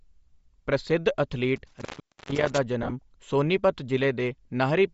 ਪ੍ਰਸਿੱਧ ਅਥਲੀਟ ਜਨਮ ਸੋਨੀਪਤ ਜ਼ਿਲ੍ਹੇ ਦੇ ਨਾਹਰੀ